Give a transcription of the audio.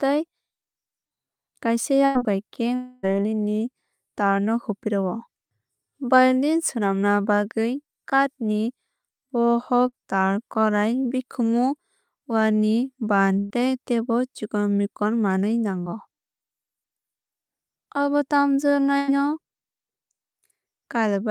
tei kaisa yak bai khe violin ni taar no hepre o. Violin swlamna bagwui kaath ni bokhok taar korai bikhumu owa ni ban tei tebo chikon mikon manwui nango. Obo tamjaknani no kailaibari